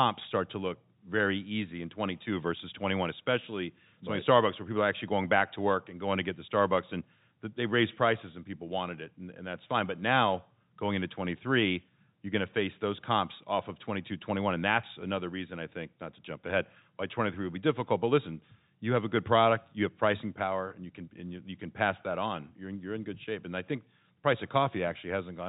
comps start to look very easy in 22 versus 21, especially so right. many Starbucks where people are actually going back to work and going to get the Starbucks and they raised prices and people wanted it, and, and that's fine. But now going into 23, you're going to face those comps off of 22, 21, and that's another reason I think not to jump ahead why 23 will be difficult. But listen, you have a good product, you have pricing power, and you can and you, you can pass that on. You're in, you're in good shape, and I think the price of coffee actually hasn't gone